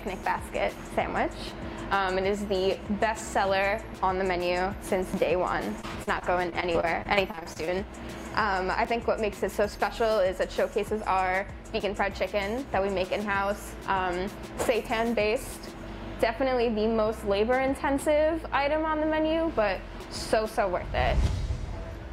picnic basket sandwich. Um, it is the best seller on the menu since day one. It's not going anywhere anytime soon. Um, I think what makes it so special is it showcases our vegan fried chicken that we make in-house, um, seitan based. Definitely the most labor intensive item on the menu, but so, so worth it.